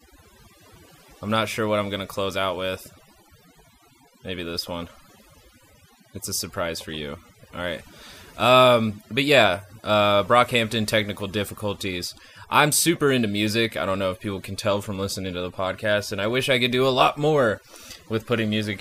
I'm not sure what I'm going to close out with. Maybe this one. It's a surprise for you. All right. Um, but yeah, uh, Brockhampton technical difficulties. I'm super into music. I don't know if people can tell from listening to the podcast, and I wish I could do a lot more with putting music